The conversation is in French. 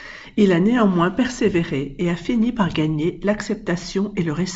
Il a néanmoins persévéré et a fini par gagner l'acceptation et le